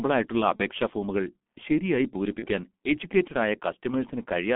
ആയിട്ടുള്ള അപേക്ഷാ ഫോമുകൾ ശരിയായി പൂരിപ്പിക്കാൻ എജുക്കേറ്റഡ് ആയ കസ്റ്റേഴ്സിനു